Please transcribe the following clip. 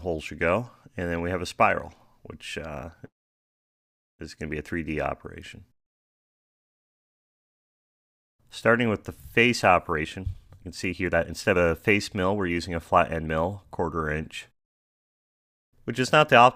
hole should go. And then we have a spiral, which uh, is going to be a 3D operation. Starting with the face operation, you can see here that instead of a face mill, we're using a flat end mill, quarter inch which is not the